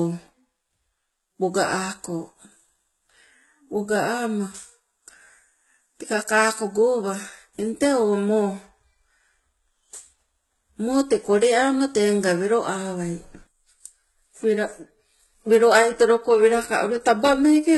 woga ako. Woga ama teka kakogowa eng tee o moo, moo te kole ama tenga welo awai wela weloaitoloko welaka ule taba meeke